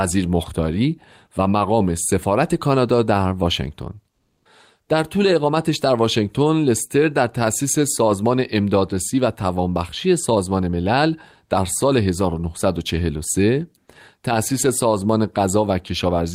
وزیر مختاری و مقام سفارت کانادا در واشنگتن در طول اقامتش در واشنگتن لستر در تأسیس سازمان امدادرسی و توانبخشی سازمان ملل در سال 1943 تأسیس سازمان غذا و کشاورزی